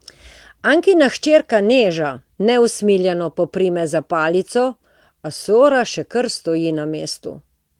Ankina hčerka Neža neusmiljeno poprime za palico, a Sora še kar stoji na mestu.